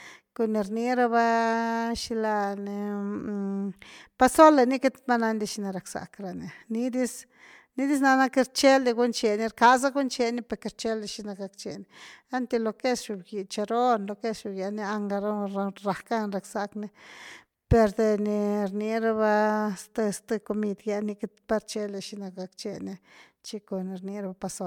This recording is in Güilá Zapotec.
cun ni rni raba xila ni, pozole ni queity pá nandia xina rack zack ni, ni dis nana queity rchedia gunche ni, rckasa gunche ni, per queity rcheldia xina gackche ni, einty lo que es xob giny chirron, lo que es xobginy anga rackan rack zack ni per de ni rni raba zth-zth comid gy ah ni queity pa rcheldia xina gack che ni, tchi cun ni rni raba pozole